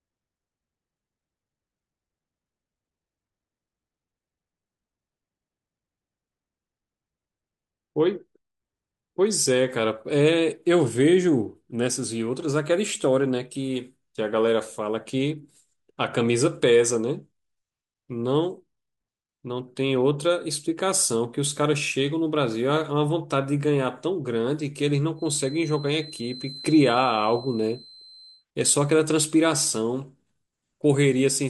Pois, pois é, cara. É, eu vejo nessas e outras aquela história, né? Que, que a galera fala que a camisa pesa, né? Não, Não tem outra explicação que os caras chegam no Brasil a a uma vontade de ganhar tão grande que eles não conseguem jogar em equipe, criar algo, né? É só aquela transpiração, correria sem,